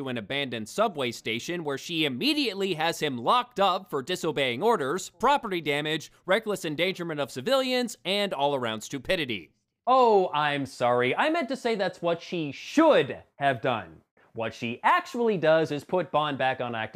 to an abandoned subway station where she immediately has him locked up for disobeying orders, property damage, reckless endangerment of civilians, and all around stupidity. Oh, I'm sorry. I meant to say that's what she should have done. What she actually does is put Bond back on active